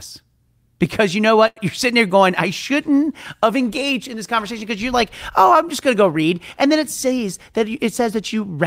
Because you know what? You're sitting there going, I shouldn't have engaged in this conversation because you're like, oh, I'm just going to go read. And then it says that it says that you read